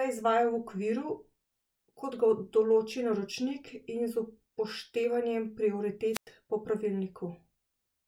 izvaja v okviru, kot ga določi naročnik, in z upoštevanjem prioritet po pravilniku.